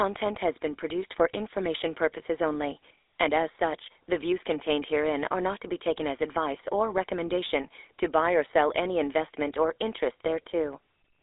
content has been produced for information purposes only, and as such, the views contained herein are not to be taken as advice or recommendation to buy or sell any investment or interest thereto.